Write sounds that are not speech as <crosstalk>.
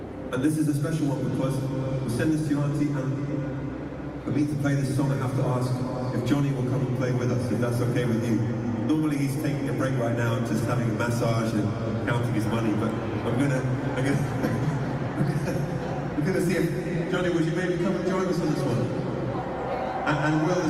And this is a special one because we send this to your auntie and for me to play this song I have to ask if Jonny will come and play with us, if that's okay with you. Normally he's taking a break right now and just having a massage and counting his money, but I'm gonna, I'm gonna, we're <laughs> gonna see if, Jonny, would you maybe come and join us on this one? And, and Will, is